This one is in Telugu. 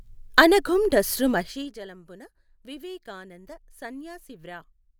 అనఘుం డశ్రు మషీజలంబున వివేకానంద సన్యాసి వ్రా